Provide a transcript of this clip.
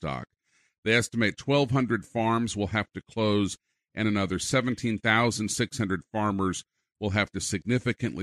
They estimate 1,200 farms will have to close and another 17,600 farmers will have to significantly